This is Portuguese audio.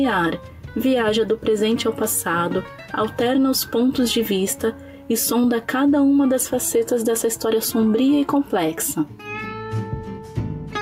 linear, viaja do presente ao passado, alterna os pontos de vista e sonda cada uma das facetas dessa história sombria e complexa.